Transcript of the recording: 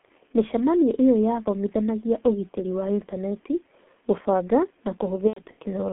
Micemanio ĩyo yathomithanagia ũgitĩri wa intaneti, kũbanga na kũhũthĩra tekinoronjĩ.